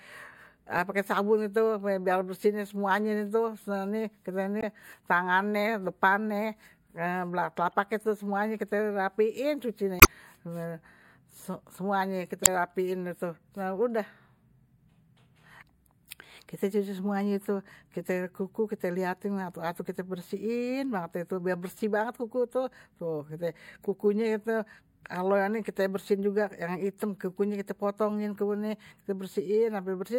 pake sabun deh tuh, kite bersihin semuanye deh tuh, tangannye depannye telapaknye, semuanye kite rapihin cucinye, semuanye kite rapihin deh tuh udah, kite cuci semuanye kuku kite liatin atu atu bersihin banget biar bersih banget deh tuh kuku, kukunye kite potongin ampe bersih